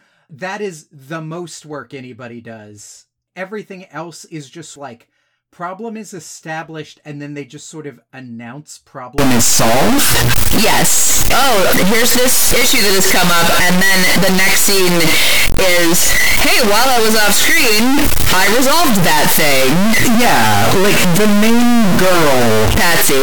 That is the most work anybody does. Everything else is just like, problem is established and then they just sort of announce problem is solved? Yes. Oh, here's this issue that has come up. And then the next scene is hey, while I was off screen, I resolved that thing. Yeah, like the main girl, Patsy,